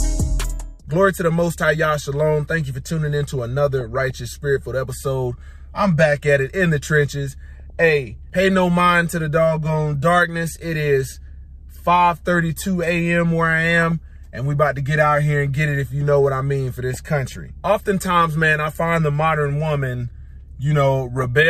Glory to the Most High Yah Shalom. Thank you for tuning in to another Righteous Spiritful episode. I'm back at it in the trenches. Hey, pay no mind to the doggone darkness. It is 5.32 a.m. where I am, and we about to get out here and get it if you know what I mean for this country. Oftentimes, man, I find the modern woman, you know, rebelling